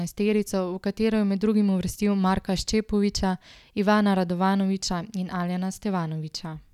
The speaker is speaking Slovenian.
enajsterico, v katero je med drugim uvrstil Marka Šćepovića, Ivana Radovanovića in Alena Stevanovića.